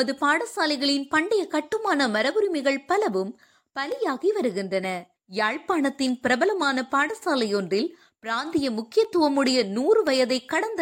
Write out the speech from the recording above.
எமது பாடசாலைகளின் பண்டைய கட்டுமான மரபுரிமைகள் பலவும் பலியாகி வருகின்றன யாழ்ப்பாணத்தின் பிரபலமான பாடசாலையொன்றில் பிராந்திய முக்கியத்துவமுடைய நூறு வயதை கடந்த